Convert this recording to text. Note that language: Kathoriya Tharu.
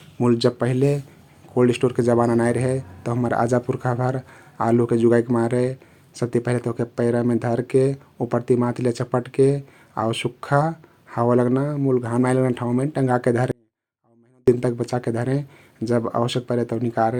। मुल पहिले जब कोल्ड स्टोरके जमाना नाई रहे तब हम्मर आजा पुर्खाभर आलु ओहके जुगाइक मारे सबति पहिलेत ओहके पैरामे धरके उप्परती माटी लैके चपटके आउ सुख्खा हवा लग्ना मुल घाम नाई लग्ना ठाउँमे टँगाके धरें दिन तक बचाके धरें । जब अश्यक परे तउ निकारें